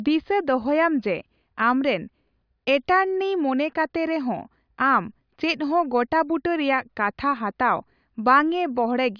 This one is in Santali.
ᱫᱤᱥᱟᱹ ᱫᱚᱦᱚᱭᱟᱢ ᱡᱮ ᱟᱢᱨᱮᱱ ᱮᱴᱟᱨᱱᱤ ᱢᱚᱱᱮ ᱠᱟᱛᱮ ᱨᱮᱦᱚᱸ ᱟᱢ ᱪᱮᱫᱦᱚᱸ ᱜᱚᱴᱟᱵᱩᱴᱟᱹ ᱨᱮᱭᱟᱜ ᱠᱟᱛᱷᱟ ᱦᱟᱛᱟᱣ ᱵᱟᱝᱮ ᱵᱚᱲᱦᱮ